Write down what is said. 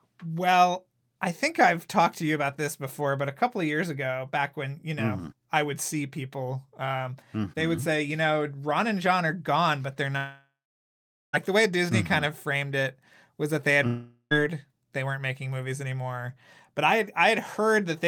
Well, I think I've talked to you about this before, but a couple of years ago, back when, you know, mm-hmm. I would see people, um, mm-hmm. they would mm-hmm. say, you know, Ron and John are gone, but they're not Like the way Disney mm-hmm. kind of framed it was that they had retired, they weren't making movies anymore. But I I had heard that they